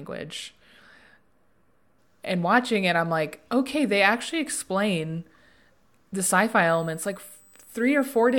language. And watching it, I'm like, okay, they actually explain the sci fi elements like three or four